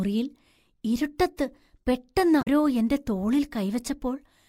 മുറിയില്‍ ഇരുട്ടത്ത് പെട്ടെന്ന് ആരോ എൻ്റെ തോളിൽ കൈ വെച്ചപ്പോൾ